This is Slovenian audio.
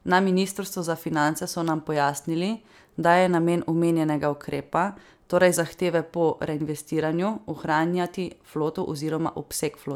Na ministrstvu za finance so nam pojasnili, da je namen omenjenega ukrepa, torej zahteve po reinvestiranju, ohranjati floto oziroma obseg